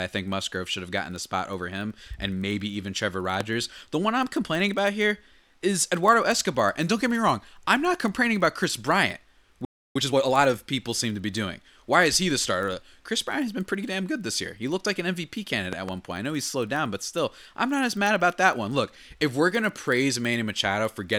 I think Musgrove should have gotten the spot over him, and maybe even Trevor Rogers. The one I'm complaining about here is Eduardo Escobar. And don't get me wrong, I'm not complaining about Kris Bryant, which is what a lot of people seem to be doing why is he the starter? Kris Bryant has been pretty damn good this year. He looked like an MVP candidate at one point. I know he's slowed down, but still, I'm not as mad about that one. Look, if we're going to praise Manny Machado for